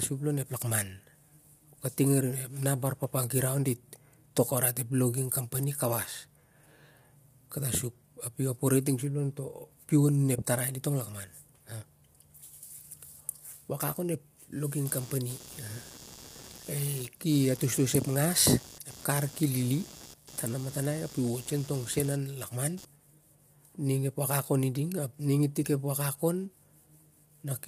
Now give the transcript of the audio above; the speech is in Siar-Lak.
sup lon ep lakman kating arim ep na bar papa giraun dit tok orait logging company kawas katasup ap i operate ting sip lon ep pilianun ep tarai dit tong lakman wakak oonep logging company ki atostos ep ngas ep kar ki lili tan namatanai a i wot seu tong seu au lakman ning ep wakak on ding ap ning ap ning i lik ep wakak on naki